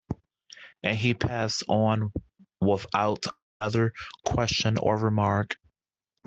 And he passed on without another question or remark.